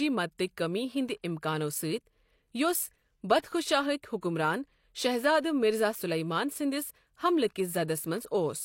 مدتٕکۍ کمی ہنٛد امکانَو سۭتۍ، یُس بدخشاہٕک حکمران شہزادٕ مرزا سلیمان سنٛدِس حملہٕ کِس زدس منٛز اوس۔